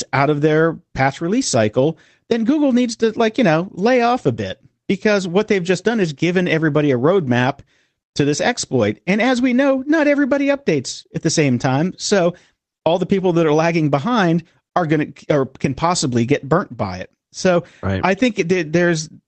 out of their patch release cycle, then Google needs to, like, you know, lay off a bit because what they've just done is given everybody a roadmap to this exploit. And as we know, not everybody updates at the same time. So all the people that are lagging behind are going to or can possibly get burnt by it. So right. I think there's